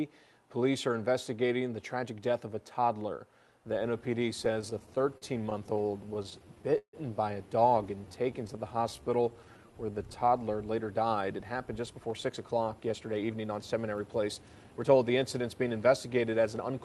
Police are investigating the tragic death of a toddler. The NOPD says a 13 month old was bitten by a dog and taken to the hospital where the toddler later died. It happened just before 6 o'clock yesterday evening on Seminary Place. We're told the incident's being investigated as an